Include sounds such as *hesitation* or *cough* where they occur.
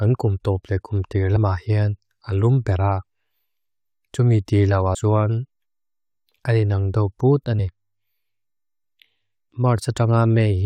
an kúmtóple kúm tílamahé án alúm pera. *hesitation* Tumití lauá tsuán, *hesitation* alinangdó bút áni. *hesitation* Mártsa tanga me